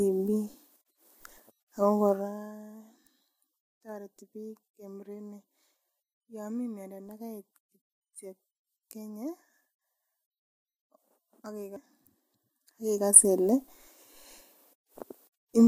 tuberculosis ako kora toreti biik Kenya Medical Research Institute ni yon mii miondo nekait kityo Kenya akekaa kele